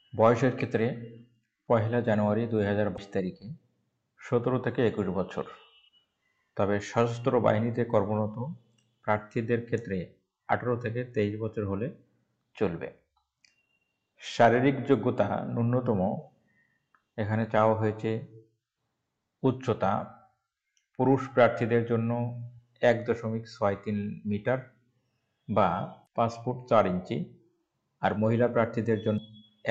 বয়সের ক্ষেত্রে পয়লা জানুয়ারি দুই তারিখে সতেরো থেকে একুশ বছর তবে সশস্ত্র বাহিনীতে কর্মরত প্রার্থীদের ক্ষেত্রে আঠেরো থেকে তেইশ বছর হলে চলবে শারীরিক যোগ্যতা ন্যূনতম এখানে চাওয়া হয়েছে উচ্চতা পুরুষ প্রার্থীদের জন্য এক দশমিক ছয় তিন মিটার বা পাঁচ ফুট চার ইঞ্চি আর মহিলা প্রার্থীদের জন্য